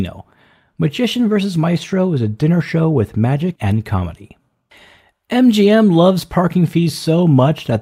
Magician vs. Maestro is a dinner show with magic, and comedy. MGM loves parking fees so much that